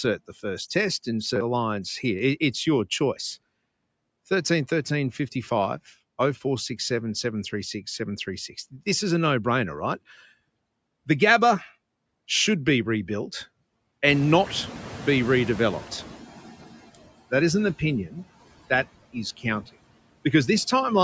Insert the first test, insert the Lions here. It's your choice. 13 13 55 0467 736 736. This is a no brainer, right? The Gabba should be rebuilt and not be redeveloped. That is an opinion. That is counting. Because this time